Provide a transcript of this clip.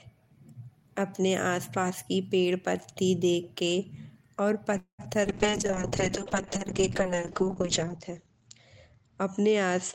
अने आस पास की पेड़ पत्ती देख के। और पत्थर पे जात है तो पत्थर के कलर को हो जात है। अपने आस